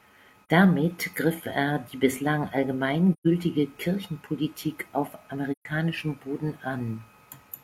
Damit griff er die bislang allgemein gültige Kirchenpolitik auf amerikanischem Boden an.